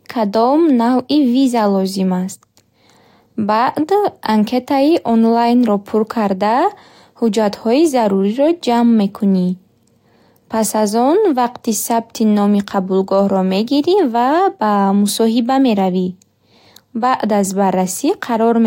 кадом навъи виза лозим аст. Баъд анкетаи онлайнро пур карда, ҳуҷҷатҳои заруриро ҷамъ мекунӣ. Пас аз он, вақти сабти номи қабулгоҳро мегирӣ ва ба мусоҳиба меравӣ. Баъд аз баррасӣ, қарор